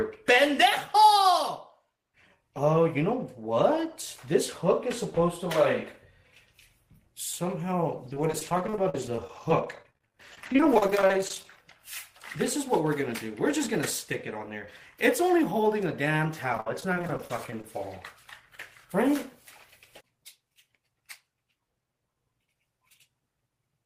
Pendejo! Oh, you know what? This hook is supposed to like somehow what it's talking about is the hook. You know what, guys? This is what we're gonna do. We're just gonna stick it on there. It's only holding a damn towel. It's not gonna fucking fall. Right?